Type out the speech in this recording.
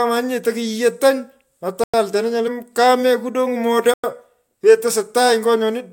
manyi tokuyiyoo tany. poto altena nyole kumee kudony’o moda. ketosoi.